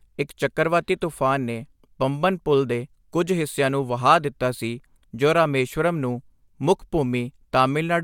ਇੱਕ ਚੱਕਰਵਾਤੀ ਤੂਫਾਨ ਨੇ ਪੰਬਨ ਪੁਲ ਦੇ ਕੁੱਝ ਹਿੱਸਿਆਂ ਨੂੰ ਵਹਾ ਦਿੱਤਾ ਸੀ ਜੋ ਰਾਮੇਸ਼ਵਰਮ ਨੂੰ ਮੁੱਖ ਭੂਮੀ ਤਾਮਿਲਨਾਡੂ